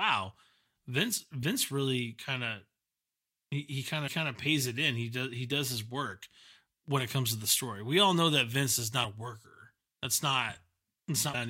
wow, Vince, Vince really kind of he kind kind of pays it in. He does he does his work when it comes to the story. We all know that Vince is not a worker. That's not that's not done.